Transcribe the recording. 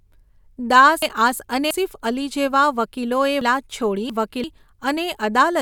દાસ અને આસિફઅલી જેવા વકીલોએ વકીલાત છોડી અને